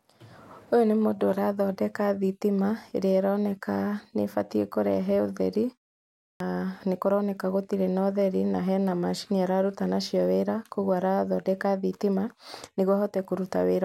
Ũyũ nĩ mũndũ ũrathondeka thitima ĩrĩa ĩroneka nĩ ĩbatĩe kũrehe ũtheri nĩ kũroneka gũtĩrĩ na ũtheri, na hena macini araruta nacĩo wĩra kwa ũguo arathondeka thitima nĩgũo ahote kũruta wĩra